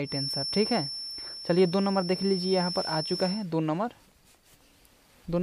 right answer ठीक है चलिए दो नंबर देख लीजिए यहाँ पर आ चुका है दो नंबर दो